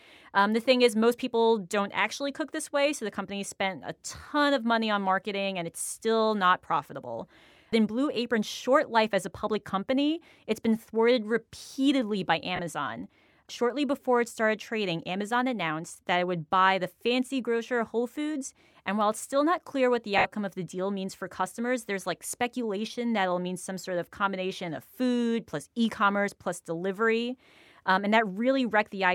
Um, the thing is, most people don't actually cook this way, so the company spent a ton of money on marketing and it's still not profitable. Then Blue Apron's short life as a public company, it's been thwarted repeatedly by Amazon. Shortly before it started trading, Amazon announced that it would buy the fancy grocer Whole Foods. And while it's still not clear what the outcome of the deal means for customers, there's like speculation that it'll mean some sort of combination of food plus e commerce plus delivery. Um, and that really wrecked the